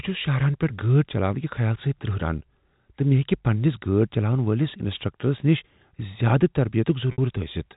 چھٗس شاہراہن پیٹھ گٲڑۍ چلاونٕکہِ خیال سۭتہِ ترہران، تہٕ مےٚ ہیٚکہ پننس گٲڑِ چلاونہٕ وٲلس انسٹرکٹرس نش زیٛادٕ تربیتک ضرورت ٲستھ ۔